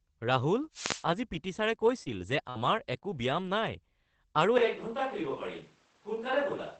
ৰাহুল! আজি পি.টি. ছাৰে কৈছিল যে আমাৰ একো ব্যায়াম নাই আৰু ১ ঘণ্টা খেলিব পাৰিম! সোনকালে ব’লা,